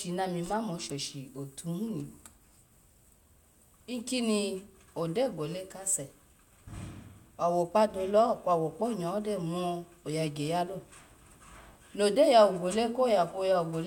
na mima mo shoshi neneshi otuhini, ikini ogyo gole kase awo kpa dole ho kwo wo kpo nyaho gyo mo oyagya yalo, no gyo yawu gole ko ya kwo yawo gole